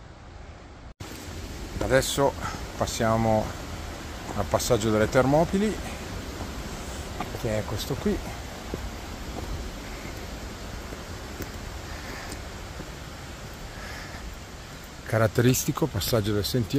adesso passiamo al passaggio delle Termopili che è questo qui caratteristico passaggio del sentiero